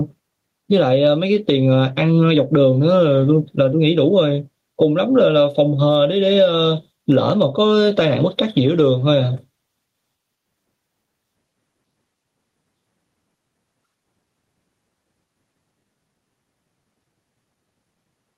ờ, với lại ờ, mấy cái tiền ờ, ăn dọc đường nữa là, tôi- là tôi nghĩ đủ rồi cùng lắm là, là phòng hờ để để ờ, lỡ mà có tai nạn bất trắc gì ở đường thôi à